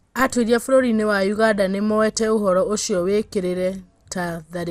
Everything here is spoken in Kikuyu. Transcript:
Atwĩria bũrũrĩnĩ wa ũganda nĩmoete ũhoro ũcio wekĩkire ta